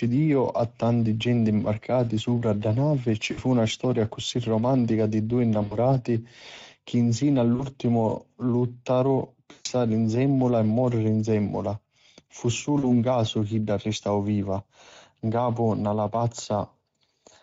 succidiu a tanti genti mbarcati supra dda navi ci fu na storia accussì rumantica tra dui nnamurati chi nsina a l'urtimu luttaru pi stari nsemmula e mòriri nsemmula. Fu sulu un casu chi idda arristau viva 'n capu na lapazza